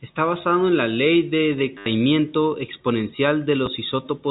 Está basado en la ley de decaimiento exponencial de los isótopos